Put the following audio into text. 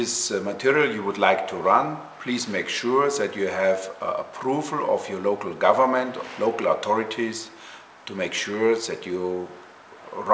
is material you would like to run, please make sure that you have uh, approval of your local government, local authorities to make sure that you run